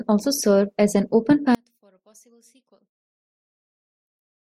also serve as an open path for a possible sequel.